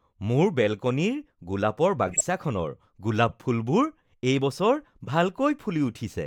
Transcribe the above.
মোৰ বেলকনিৰ গোলাপৰ বাগিচাখনৰ গোলাপ ফুলবোৰ এই বছৰ ভালকৈ ফুলি উঠিছে